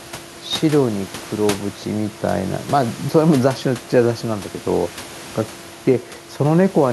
白に黒縁みたいな、まあ、それも雑種っちゃ雑種なんだけど、がで、その猫は